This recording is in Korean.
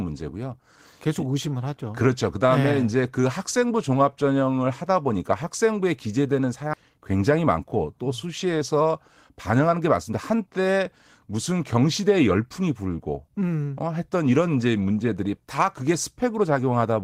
문제고요. 계속 의심을 하죠. 그렇죠. 그다음에 네. 이제 그 학생부 종합 전형을 하다 보니까 학생부에 기재되는 사항들이 굉장히 많고 또 수시에서 반영하는 게 맞습니다. 한때 무슨 경시대의 열풍이 불고 음. 어, 했던 이런 이제 문제들이 다 그게 스펙으로 작용하다